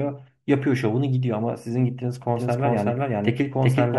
Yapıyor şovunu gidiyor ama sizin gittiğiniz konserler yani tekil konserlerde